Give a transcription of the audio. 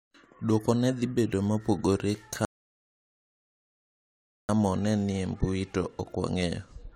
Duoko ne dhi bedo mopogore ka Mo ne ni e mbui to ok wang'eyo.